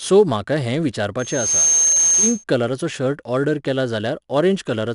so, म्हाका हें विचारपाचें आसा, पिंक कलराचो शर्ट ऑर्डर केला जाल्यार ऑरेंज कलराचो